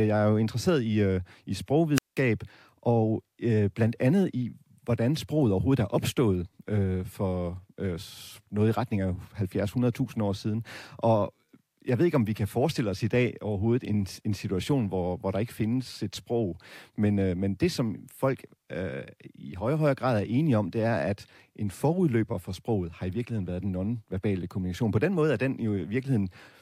jeg er jo interesseret i, øh, i sprogvidenskab, og øh, blandt andet i, hvordan sproget overhovedet er opstået øh, for øh, noget i retning af 70-100.000 år siden. Og jeg ved ikke, om vi kan forestille os i dag overhovedet en, en situation, hvor, hvor der ikke findes et sprog. Men, øh, men det, som folk øh, i højere og højere grad er enige om, det er, at en forudløber for sproget har i virkeligheden været den nonverbale kommunikation. På den måde er den jo i virkeligheden